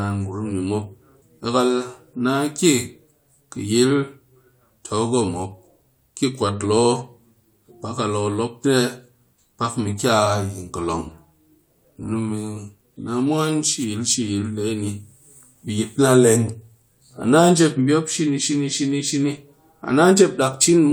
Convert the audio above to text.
naan ni mop yakal na ki kɨ yil togo mop ki kwat loo pak a loo lop nee pak mɨ kɨ a ngolon na mwan shi yil shi yil nde ni be yit na leng a na njep mbi shini, shini, shini, shini a naa njep dak cin mɨ